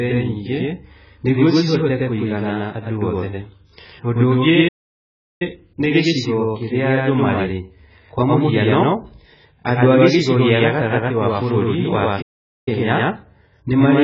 nyingĩ nĩguo cihote kũigana andũ othe, ũndũ ũngĩ nĩgĩcigo kĩrĩa andũ marĩ, kwa mũhiano andũ a gĩcigo kĩa gatagatĩ kĩa bũrũri wa Kenya nĩmarĩaga